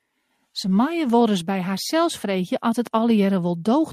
Se meie wolris by harsels freegje oft it allegearre wol doocht